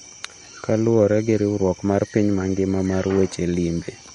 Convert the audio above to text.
Kaluwore gi riwruok mar piny mangima mar weche limbe.